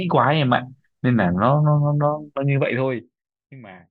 quá em ạ nên là nó nó nó nó, nó như vậy thôi nhưng mà